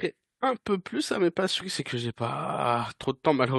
un peu plus à mes passions. truc, c'est que j'ai pas trop de temps, malheureusement,